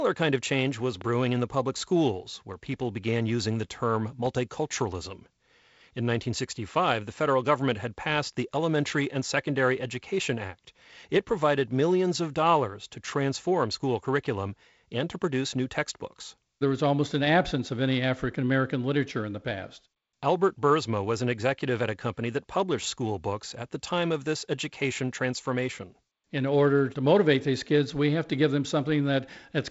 kind of change was brewing in the public schools, where people began using the term multiculturalism. In 1965, the federal government had passed the Elementary and Secondary Education Act. It provided millions of dollars to transform school curriculum and to produce new textbooks. There was almost an absence of any African American literature in the past. Albert Burzma was an executive at a company that published school books at the time of this education transformation. In order to motivate these kids, we have to give them something that, that's